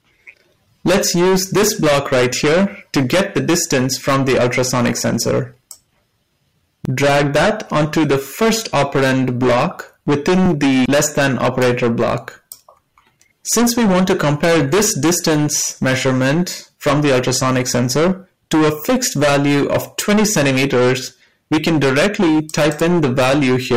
Let's use this block right here to get the distance from the ultrasonic sensor. Drag that onto the first operand block within the less than operator block. Since we want to compare this distance measurement from the ultrasonic sensor to a fixed value of 20 centimeters, we can directly type in the value